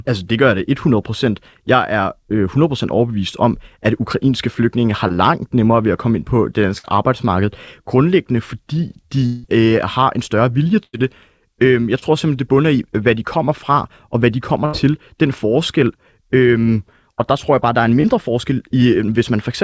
Altså, det gør jeg det 100%. Jeg er øh, 100% overbevist om, at ukrainske flygtninge har langt nemmere ved at komme ind på det danske arbejdsmarked, grundlæggende fordi de øh, har en større vilje til det. Øh, jeg tror simpelthen, det bunder i, hvad de kommer fra, og hvad de kommer til. Den forskel... Øh, og der tror jeg bare, der er en mindre forskel, i, øh, hvis man for